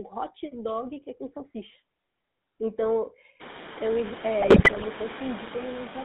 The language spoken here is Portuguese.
hot dog que é com salsicha. Então eu me, é, então eu me confundi quando eu vim pra